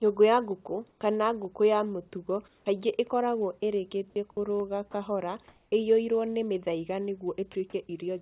Nyũngũ ya ngũkũ, kana ngũkũ ya mũtugo, kaingĩ ĩkoragwo ĩrĩkĩtie kũruga kahora ĩiyũirũo nĩ mĩthaiga nĩguo ĩtuĩke irio